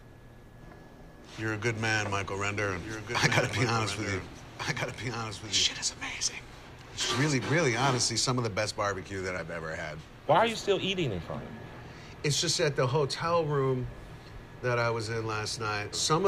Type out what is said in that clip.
You're a good man, Michael Render, and I gotta be honest with you. This shit is amazing. It's really, really, honestly, some of the best barbecue that I've ever had. Why are you still eating in front of me? It's just at the hotel room that I was in last night. Some of